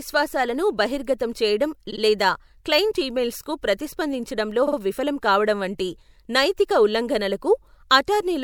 విశ్వాసాలను బహిర్గతం చేయడం లేదా క్లయింట్ ఇమెయిల్స్కు ప్రతిస్పందించడంలో విఫలం కావడం వంటి నైతిక ఉల్లంఘనలకు అటార్నీలపై